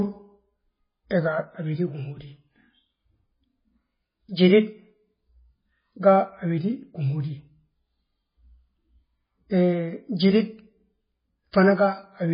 he ga a wédi ginhódi, jidid ga a wédi ginhódi, hee njidid fana ga a